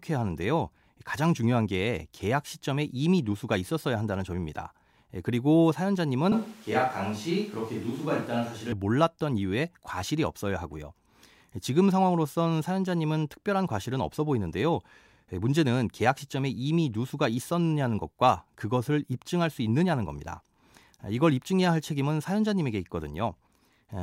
하는데요. 가장 중요한 게 계약 시점에 이미 누수가 있었어야 한다는 점입니다. 예, 그리고 사연자님은 계약 당시 그렇게 누수가 있다는 사실을 몰랐던 이유에 과실이 없어야 하고요. 예, 지금 상황으로선 사연자님은 특별한 과실은 없어 보이는데요. 예, 문제는 계약 시점에 이미 누수가 있었느냐는 것과 그것을 입증할 수 있느냐는 겁니다. 아, 이걸 입증해야 할 책임은 사연자님에게 있거든요.